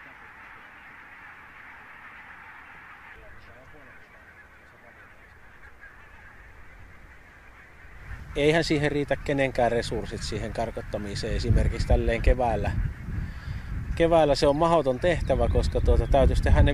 Eihän siihen riitä kenenkään resurssit siihen karkottamiseen esimerkiksi tälleen keväällä keväällä se on mahdoton tehtävä, koska tuota, täytyisi tehdä ne